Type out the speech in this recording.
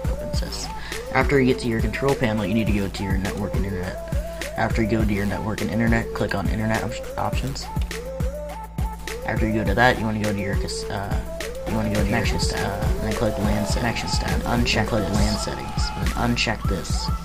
Open this. After you get to your Control Panel, you need to go to your Network and Internet. After you go to your Network and Internet, click on Internet op Options. After you go to that, you want to go to your uh, Connections tab, and then click LAN settings, and uncheck this. Uh,